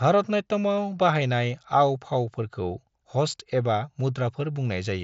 भारतनाट्यमआव बाहायनाय आव-फावफोरखौ हस्त एबा मुद्राफोर बुंनाय जायो।